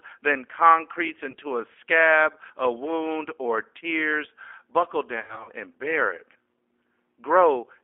then concretes into a scab, a wound, or tears. Buckle down and bear it grow